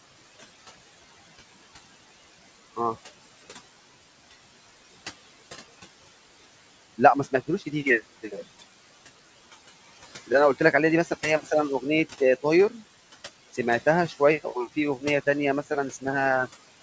اه لا ما سمعتلوش كتير اللي انا قلت لك عليها دي مثلا هي مثلا أغنية آه، طاير سمعتها شوية وفي أغنية تانية مثلا اسمها